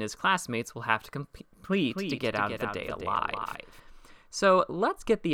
his classmates will have to complete to get out of the day alive. So let's get the